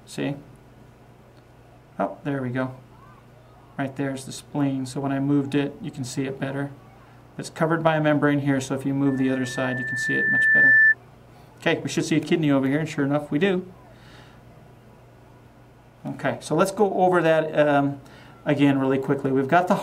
See? Oh, there we go. Right there's the spleen. So when I moved it, you can see it better. It's covered by a membrane here, so if you move the other side, you can see it much better. Okay, we should see a kidney over here, and sure enough, we do. Okay, so let's go over that um, again really quickly. We've got the